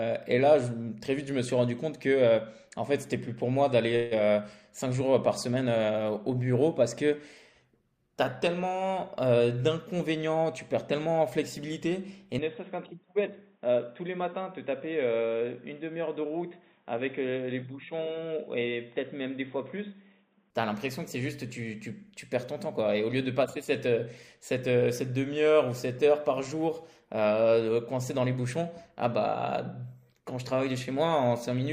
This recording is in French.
et là je- très vite, je me suis rendu compte que, euh, en fait, c'était plus pour moi d'aller euh, cinq jours par semaine euh, au bureau parce que T'as tellement, heu, d'inconvénients, tu perds tellement en flexibilité et ne serait-ce qu'un truc tout bête, heu, tous les matins te taper, heu, 1/2 heure de route avec, heu, les bouchons et peut-être même des fois plus, t'as l'impression que c'est juste tu tu tu perds ton temps, quoi et au lieu de passer cette, heu, cette, heu, cette demi heure ou cette heure par jour, heu, coincé dans les bouchons, ah bah, quand je travaille de chez moi en 5 minutes,